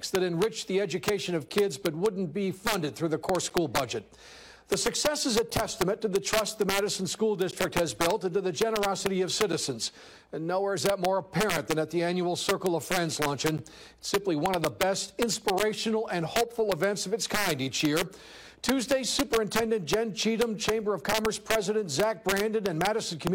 that enrich the education of kids but wouldn't be funded through the core school budget. The success is a testament to the trust the Madison School District has built and to the generosity of citizens. And nowhere is that more apparent than at the annual Circle of Friends luncheon. It's simply one of the best inspirational and hopeful events of its kind each year. Tuesday, Superintendent Jen Cheatham, Chamber of Commerce President Zach Brandon, and Madison